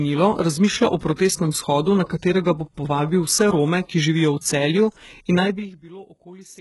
minilo, razmišlja o protestnem shodu, na katerega bo povabil vse Rome, ki živijo v Celju in naj bi jih bilo okoli